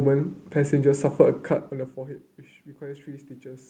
woman passengers suffered a cut on her forehead which required three stitches